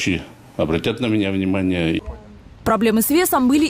обратят на меня внимание. Проблемы с весом были